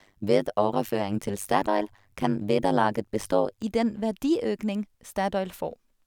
Ved overføring til Statoil kan vederlaget bestå i den verdiøkning Statoil får.